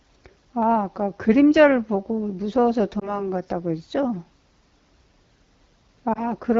아, 아까 그림자를 보고 무서워서 도망갔다고 했죠? 아,